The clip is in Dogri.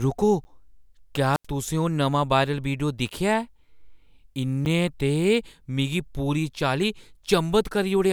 रुको, क्या तुसें ओह् नमां वायरल वीडियो दिक्खेआ ऐ? इʼन्नै ते मिगी पूरी चाल्ली चंभत करी ओड़ेआ!